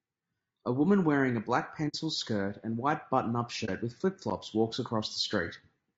A woman wearing a black pencil skirt and white buttonup shirt with flipflops walks across the street.